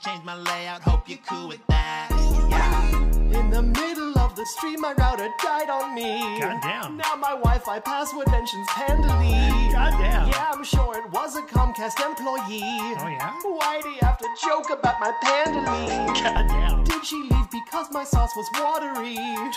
change my layout, hope you're cool with that. Yeah. In the middle the stream, my router died on me. Goddamn. Now my Wi-Fi password mentions Pandalee. Goddamn. Yeah, I'm sure it was a Comcast employee. Oh yeah. Why do you have to joke about my Pandalee? Goddamn. Did she leave because my sauce was watery?